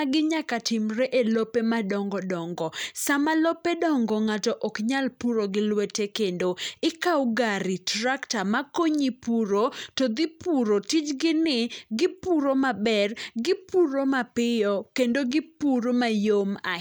nyaka timore e lope madongo dongo. Sama lope dongo ng'ato ok nyal puro gi lwete kendo. Ikawo gari, tractor makonyi puro to dhi puro. Tijgi gi ni gipuro maber, gipuro mapiyo, kendo gipuro mayom